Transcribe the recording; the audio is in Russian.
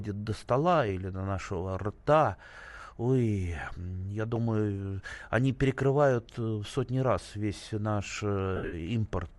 до стола или до нашего рта, ой, я думаю, они перекрывают э, в сотни раз весь наш э, импорт.